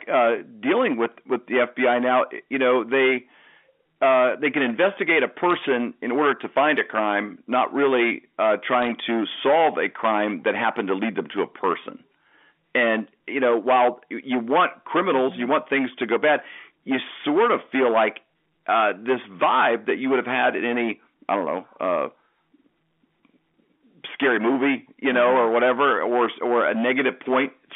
uh, dealing with with the FBI now. You know, they uh, they can investigate a person in order to find a crime, not really uh, trying to solve a crime that happened to lead them to a person. And you know, while you want criminals, you want things to go bad, you sort of feel like uh, this vibe that you would have had in any I don't know uh, scary movie, you know, mm-hmm. or whatever, or or a negative point